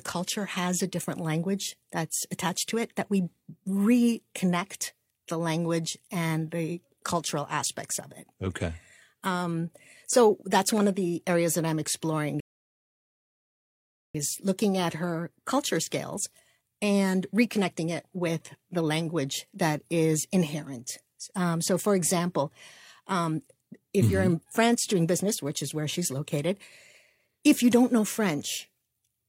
culture has a different language that's attached to it, that we reconnect the language and the cultural aspects of it. Okay. Um, so that's one of the areas that I'm exploring is looking at her culture scales and reconnecting it with the language that is inherent. Um, so, for example, um, if mm-hmm. you're in France doing business, which is where she's located, if you don't know French